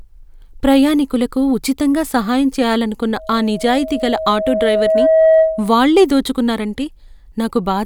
ప్రయాణీకులకు ఉచితంగా సహాయం చేయాలనుకున్న ఆ నిజాయితీగల ఆటో డ్రైవర్ని వాళ్ళే దోచుకున్నారంటే, నాకు